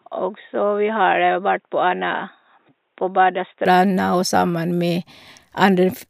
Og så vi har vært på en på badestranda og sammen med andre f